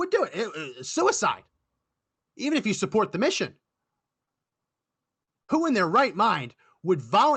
would do it? it, it suicide. Even if you support the mission. Who in their right mind would